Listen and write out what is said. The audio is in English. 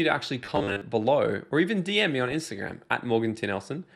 to actually comment it below or even DM me on Instagram at Morgan T. Nelson.